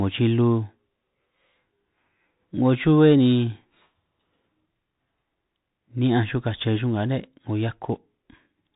'ngo chilu, 'ngo chube ni ni'ñanj chuj kache chuj nga ne' 'ngo hiako',